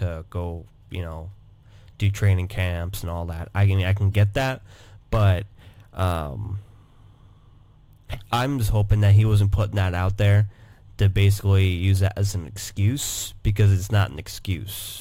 to go, you know, do training camps and all that. I can I can get that, but um, I'm just hoping that he wasn't putting that out there to basically use that as an excuse because it's not an excuse